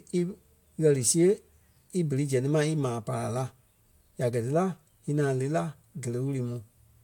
í ɣɛli siɣe í bili zɛŋ ti ma ímaa pára la. Ya gɛ ti la í ŋaŋ lí la géle wúrui mu.